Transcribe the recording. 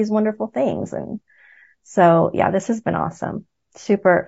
these wonderful things. And so, yeah, this has been awesome super,